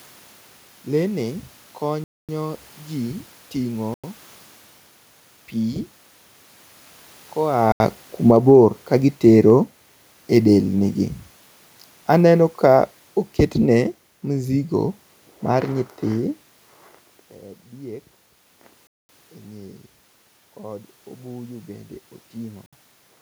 Lee ni konyo ji ting'o pi koa kuma bor kagitero e delnigi. Aneno ka oketne mzigo mar nyithi diek e ng'eye kod obuyu bende oting'o